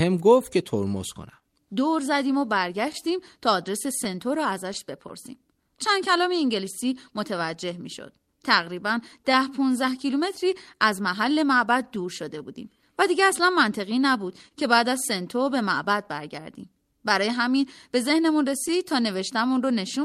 هم گفت که ترمز کنم دور زدیم و برگشتیم تا آدرس سنتو رو ازش بپرسیم چند کلام انگلیسی متوجه میشد تقریبا 10 15 کیلومتری از محل معبد دور شده بودیم و دیگه اصلا منطقی نبود که بعد از سنتو به معبد برگردیم برای همین به ذهنمون رسید تا نوشتمون رو نشون